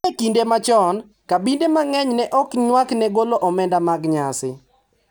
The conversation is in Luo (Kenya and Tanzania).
Gi e kinde machon, kabinde mang`eny ne ok nywak ne golo omenda mag nyasi.